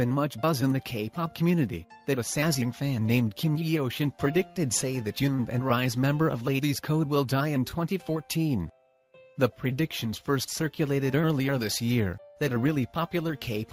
been much buzz in the K-pop community, that a Sasaeng fan named Kim Yeoshin predicted say that EunB and Rise member of Ladies Code will die in 2014. The predictions first circulated earlier this year, that a really popular K-pop